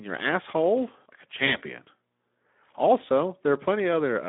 your asshole like a champion. Also, there are plenty other